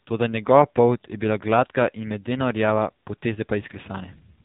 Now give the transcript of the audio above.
Toda njegova polt je bila gladka in medeno rjava, poteze pa izklesane.